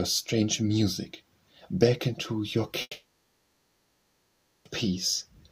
your strange music, back into your peace,